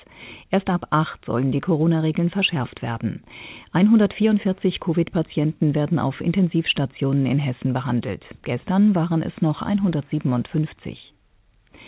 Erst ab 8 sollen die Corona-Regeln verschärft werden. 144 Covid-Patienten werden auf Intensivstationen in Hessen behandelt. Gestern waren es noch 157.